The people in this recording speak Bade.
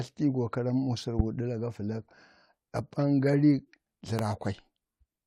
tatlti gokaram indai wusar wuɗala ga valak a ɓangarik tlrakwai.